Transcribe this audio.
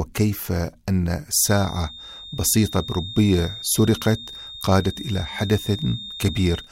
وكيف أن ساعة بسيطة بربية سرقت قادت الى حدث كبير